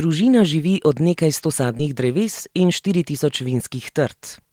Družina živi od nekaj sto sadnih dreves in štiri tisoč vinskih trt.